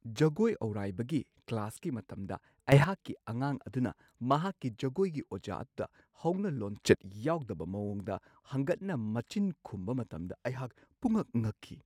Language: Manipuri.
ꯖꯒꯣꯏ ꯑꯧꯔꯥꯏꯕꯒꯤ ꯀ꯭ꯂꯥꯁꯀꯤ ꯃꯇꯝꯗ ꯑꯩꯍꯥꯛꯀꯤ ꯑꯉꯥꯡ ꯑꯗꯨꯅ ꯃꯍꯥꯛꯀꯤ ꯖꯒꯣꯏꯒꯤ ꯑꯣꯖꯥ ꯑꯗꯨꯗ ꯍꯧꯅ ꯂꯣꯟꯆꯠ ꯌꯥꯎꯗꯕ ꯃꯋꯣꯡꯗ ꯍꯪꯒꯠꯅ ꯃꯆꯤꯟ ꯈꯨꯝꯕ ꯃꯇꯝꯗ ꯑꯩꯍꯥꯛ ꯄꯨꯡꯉꯛ-ꯉꯛꯈꯤ ꯫